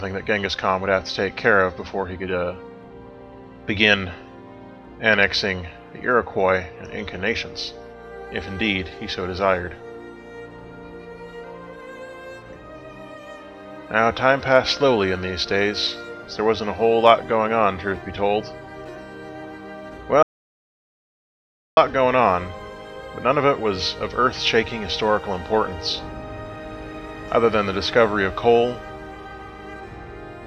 that Genghis Khan would have to take care of before he could uh, begin annexing the Iroquois and Inca nations, if indeed he so desired. Now, time passed slowly in these days, as there wasn't a whole lot going on, truth be told. Well, lot going on, but none of it was of earth shaking historical importance, other than the discovery of coal